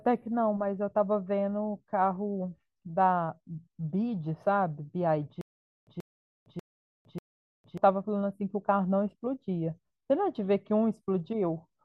até que não, mas eu tava vendo o carro da BID, sabe? BID, tava falando assim que o carro não explodia. Você não é de ver que um explodiu?